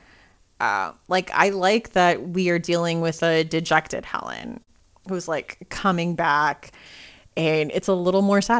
like I like that we are dealing with a dejected Helen who's like coming back and it's a little more sad